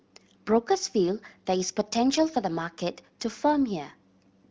brokers feel there is potential for the market to firm here